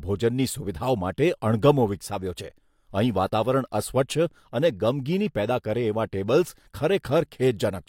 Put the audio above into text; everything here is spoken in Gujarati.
ભોજનની સુવિધાઓ માટે અણગમો વિકસાવ્યો છે અહીં વાતાવરણ અસ્વચ્છ અને ગમગીની પેદા કરે એવાં ટેબલ્સ ખરેખર ખેદજનક